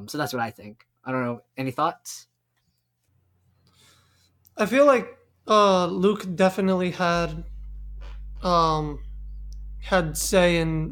so that's what I think. I don't know. Any thoughts? I feel like uh, Luke definitely had um, had say in